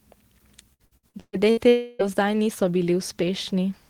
Glede do zdaj niso bili uspešni.